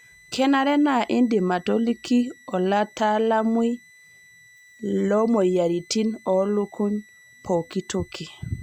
Kenare naa indim atoliki olataalamui loomoyiaritin oolukuny pookitoki.